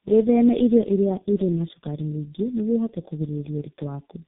Wĩtheme irio iria irĩ na cukari mũingĩ nĩguo ũhote kũgirĩrĩria ũritũ waku.